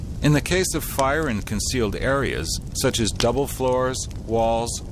In the case of fire in concealed areas, such as double floors, walls,